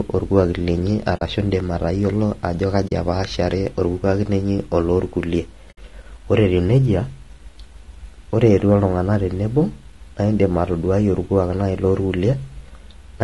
orkuak linyi ashi indim atayiolo ajo kai epaashare orkuak linyi olorkulie ,ore etiu nejia ore eti ltunganak tenebo nidim atoduai nai orkuak lorkulie